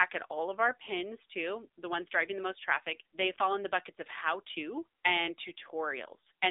back at all of our pins too, the ones driving the most traffic. They fall in the buckets of how to and tutorials and